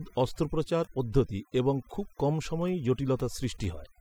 অস্ত্রোপচার পদ্ধতি এবং খুব কম সময়ই জটিলতার সৃষ্টি হয়।